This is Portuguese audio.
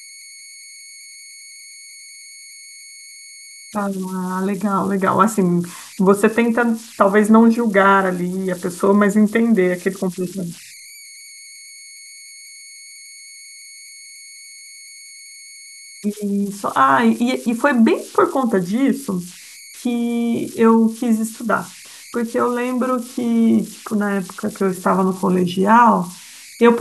Ah, legal, legal. Assim, você tenta talvez não julgar ali a pessoa, mas entender aquele comportamento. Isso. Ah, e, e foi bem por conta disso que eu quis estudar. Porque eu lembro que, tipo, na época que eu estava no colegial, eu